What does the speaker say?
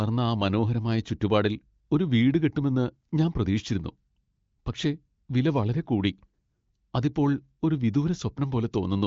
വളർന്ന ആ മനോഹരമായ ചുറ്റുപാടിൽ ഒരു വീട് കിട്ടുമെന്ന് ഞാൻ പ്രതീക്ഷിച്ചിരുന്നു, പക്ഷേ വില വളരെ കൂടി , അത് ഇപ്പോൾ ഒരു വിദൂര സ്വപ്നം പോലെ തോന്നുന്നു.